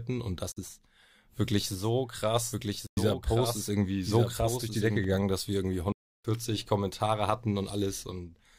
hätten. Und das ist wirklich so krass. Dieser Post ist irgendwie so krass durch die Decke gegangen, dass wir irgendwie 140 Kommentare hatten und alles und